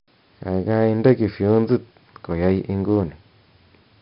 gaigai inde kifyonzit koyai inguni